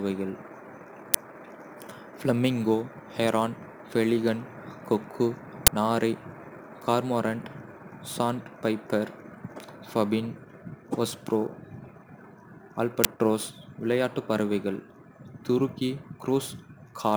பறவைகள் flamingo heron pelican கொக்கு நாரை cormorant sandpiper puffin osprey albatross விளையாட்டு பறவைகள் துருக்கி க்ரூஸ்